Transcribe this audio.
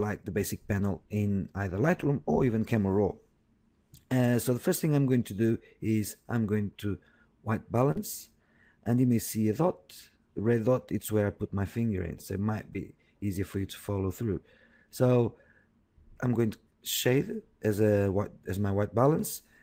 like the basic panel in either Lightroom or even Camera Raw. Uh, so the first thing I'm going to do is I'm going to white balance and you may see a dot, a red dot, it's where I put my finger in so it might be easier for you to follow through. So I'm going to shade as a white, as my white balance